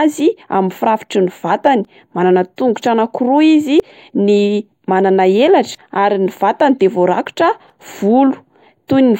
azy amin'ny firafitry ny vatany. Manana tongotra anakiroa izy, ny- manana elatra, ary ny vatany dia voarakotra volo. Toy ny